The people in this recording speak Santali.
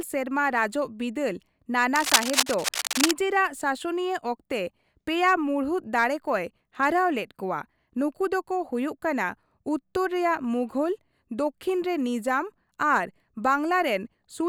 ᱥᱮᱨᱢᱟ ᱨᱟᱡᱚᱜ ᱵᱤᱫᱟᱹᱞ ᱱᱟᱱᱟᱥᱟᱦᱮᱵ ᱫᱚ ᱱᱤᱡᱮᱨᱟᱜ ᱥᱟᱥᱚᱱᱤᱭᱟᱹ ᱚᱠᱛᱮ ᱯᱮᱭᱟ ᱢᱩᱲᱩᱫ ᱫᱟᱲᱮ ᱠᱚᱭ ᱦᱟᱨᱟᱣ ᱞᱮᱫ ᱠᱚᱣᱟ, ᱱᱩᱠᱩ ᱫᱚ ᱠᱚ ᱦᱩᱭᱩᱜ ᱠᱟᱱᱟ ᱩᱛᱛᱚᱨ ᱨᱮᱭᱟᱜ ᱢᱩᱜᱷᱚᱞ, ᱫᱚᱠᱠᱷᱤᱱ ᱨᱮ ᱱᱤᱡᱟᱢ ᱟᱨ ᱵᱟᱝᱞᱟ ᱨᱮᱱ